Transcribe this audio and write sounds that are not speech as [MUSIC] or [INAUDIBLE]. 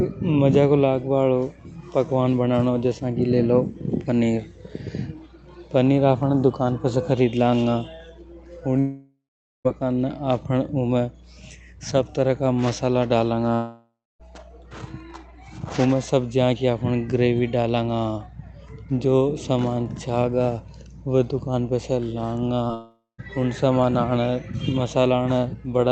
मजाकों लाग बा हालो पकवान बनानो [NOISE] जसा की लेलो पनीर। पनीर आपन दुकान पे से खरीद लांगा। बा करने उमे सब तरह का मसाला डालांगा। उमें सब्जियां की ग्रेवी डालांगा उमें जो सामान छा गा वे डालना। वे दुकान पे से लांगा उन समान नामे छोटा कर लांगा बड़ा